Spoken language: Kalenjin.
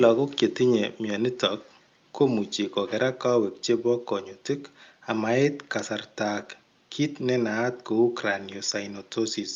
lagok chetinye mionitok komuchi kokerak kowek chebo kunyutik amait kasaratak kiit nenaat kou craniosynostosis